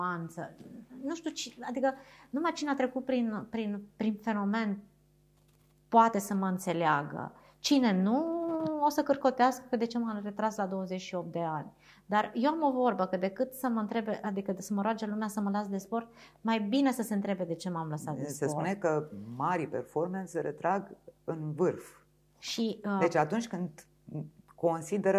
performanță, nu știu, ci, adică numai cine a trecut prin, prin, prin fenomen poate să mă înțeleagă. Cine nu, o să cârcotească că de ce m-am retras la 28 de ani. Dar eu am o vorbă că decât să mă întrebe, adică să mă roage lumea să mă las de sport, mai bine să se întrebe de ce m-am lăsat de sport. Se spune că mari performanțe se retrag în vârf. Și, uh... Deci atunci când consideră